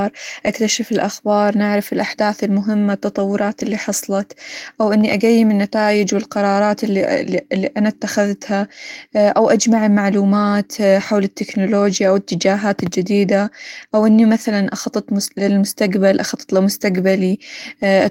أكتشف الأخبار، نعرف الأحداث المهمة، التطورات اللي حصلت، أو إني أقيم النتايج والقرارات -اللي- اللي أنا إتخذتها، أو أجمع معلومات حول التكنولوجيا ،وإتجاهاتي الجديدة، أو إني مثلًا أخطط -للس- للمستقبل، أخطط لمستقبلي،